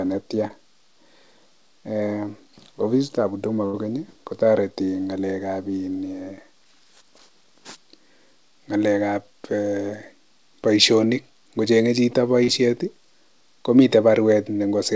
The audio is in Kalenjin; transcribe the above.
netya. Ofisitab huduma kokeny kotoreti eng ngalekab boisionik, ngochenge chito boisiet komitei baruet ne ngosiir